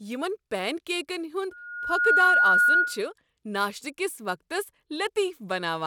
یمن پینکیکن ہنٛد پھۄکہ دار آسُن چھ ناشتہ کس وقتس لطیف بناوان۔